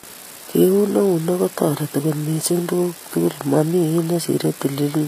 Keun eunek kotoreti kot missing "Tugul eng tugul ,mami kiy nesire tililindo